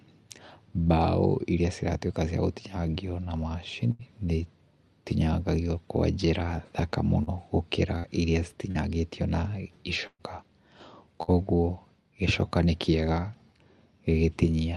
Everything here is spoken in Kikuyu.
mbao irĩa ciratuĩka cia gũtinangio na macini nĩ itinangagio kwa njĩra thaka mũno gũkĩra irĩa citinangĩtio na icoka. Kwoguo gĩcoka nĩ kĩega gĩgĩtinia